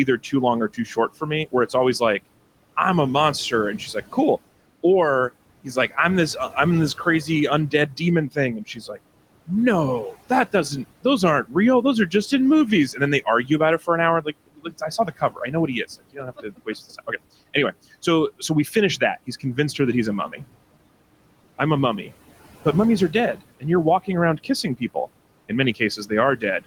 either too long or too short for me where it's always like i'm a monster and she's like cool or he's like i'm this uh, i'm this crazy undead demon thing and she's like no that doesn't those aren't real those are just in movies and then they argue about it for an hour like i saw the cover i know what he is like you don't have to waste this time okay anyway so so we finish that he's convinced her that he's a mummy i'm a mummy but mummies are dead and you're walking around kissing people in many cases, they are dead, but